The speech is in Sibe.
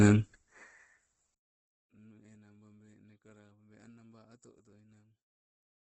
nang, nne enang babe, nne kalapabe, annaba oto otoi nang